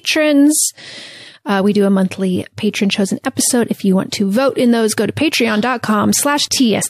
patrons. Uh, we do a monthly patron chosen episode. If you want to vote in those, go to patreon.com slash TSDW